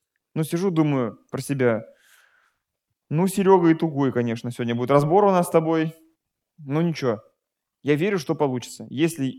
ну, сижу, думаю про себя. Ну, Серега и Тугой, конечно, сегодня будет разбор у нас с тобой. Ну, ничего. Я верю, что получится. Если